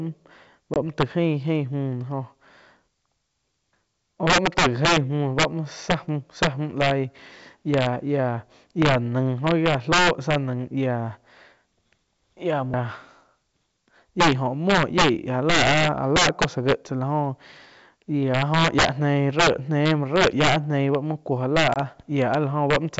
báh muooh taig ain muh no jo, jo báh muo taig ain mu no joh, oh báh muo taig ain mu bá muo zá mü zá mü laig yia-yia naig oh yia lóh záh nain yiah, yiah yieh jo muoh yieg ja lá ah cosa gie tsá la oh yia jo yáh neih re ne muo re yah nei muoh cuo ja la áh yia la la jo muo tsá